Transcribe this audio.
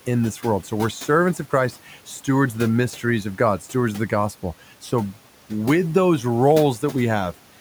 in this world. So we're servants of Christ, stewards of the mysteries of God, stewards of the gospel. So with those roles that we have